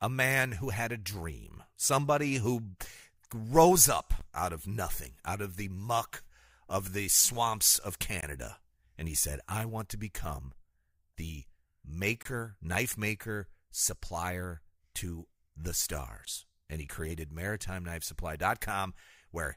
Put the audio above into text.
a man who had a dream, somebody who rose up out of nothing, out of the muck of the swamps of Canada. And he said, I want to become the maker, knife maker, supplier to the stars. And he created MaritimeKnifeSupply.com, where